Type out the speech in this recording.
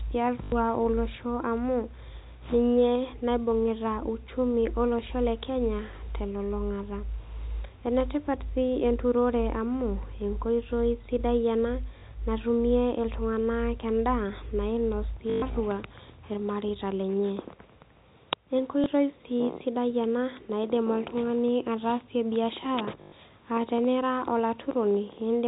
tiatua olosho amu ninye naibung'ita uchumi olosho le Kenya telulung'ata. Enetipat sii enturore amu enkoitoi sidai ena natumie iltung'anak endaa nainos tiatua ilmareita lenye. Enkoitoi sii sidai ena naidim oltung'ani ataasie  biashara [aa] tenera olaturoni iindim